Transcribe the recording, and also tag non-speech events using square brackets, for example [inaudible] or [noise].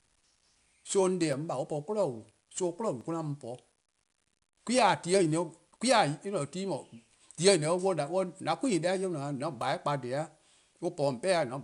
So, 'on 'de-: 'dekorn: 'on :baa' an po 'kwinehbo:-wlu: so 'kwinehbo: mo-: 'an mu po-'. 'Kwi-a [hestioan] 'kwa-'nyne :deh 'an no-a, :on 'ye gbeh kpa :dhih 'o. an po-dih :on 'sleh dih :on 'ye